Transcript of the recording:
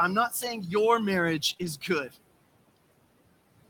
I'm not saying your marriage is good,